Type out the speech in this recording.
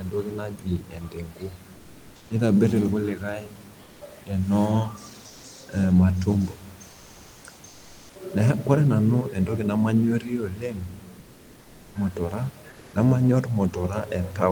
naitobirieki endengu matumbo ore nanu entoki namanyorie oleng manyor mutura etaun